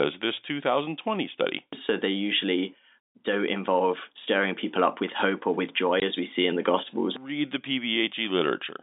says this 2020 study. So they usually don't involve stirring people up with hope or with joy as we see in the Gospels. Read the PBHE literature.